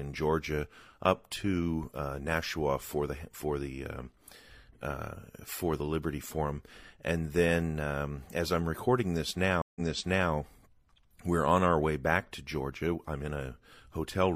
in Georgia up to uh, Nashua for the for the um, uh, for the Liberty Forum. And then, um, as I'm recording this now, we're on our way back to Georgia. I'm in a hotel